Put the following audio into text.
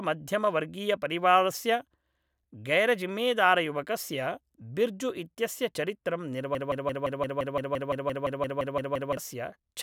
उच्चमध्यमवर्गीयपरिवारस्य गैरजिम्मेदारयुवकस्य बिर्जु इत्यस्य चरित्रं निर्वहति